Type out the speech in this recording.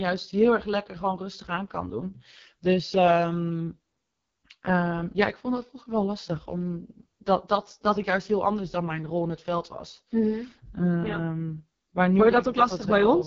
juist heel erg lekker gewoon rustig aan kan doen. Dus ehm, ehm, ja, ik vond dat vroeger wel lastig om dat, dat, dat ik juist heel anders dan mijn rol in het veld was. Mm -hmm. nu Vond je dat ook lastig dat bij ons?